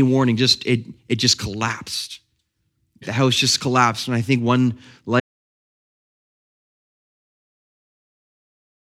warning, just it, it just collapsed. The house just collapsed, and I think one life